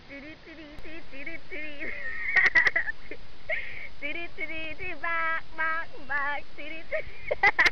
tiri tiri tiri tiri. Tiri tiri tiri back back back. Tiri tiri.